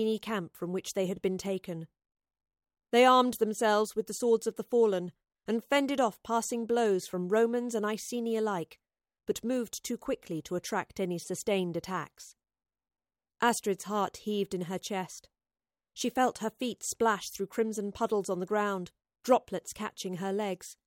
camp from which they had been taken. They armed themselves with the swords of the fallen and fended off passing blows from Romans and Iceni alike, but moved too quickly to attract any sustained attacks. Astrid's heart heaved in her chest. She felt her feet splash through crimson puddles on the ground, droplets catching her legs.